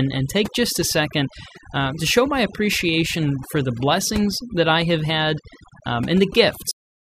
and, and take just a second uh, to show my appreciation for the blessings that I have had um, and the gifts